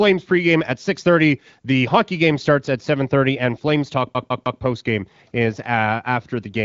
Flames pregame at 6.30. The hockey game starts at 7.30 and Flames talk postgame is uh, after the